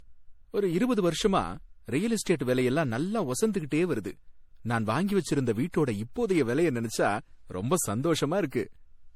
ஒரு இருபது வருஷமா ரியல் எஸ்டேட் விலையெல்லாம் நல்லா ஒசந்துகிட்டே வருது. நான் வாங்கி வச்சிருந்த வீட்டோட இப்போதைய விலைய நினைச்சா ரொம்ப சந்தோஷமா இருக்கு.